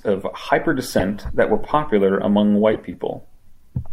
of hyperdescent that were popular among white people.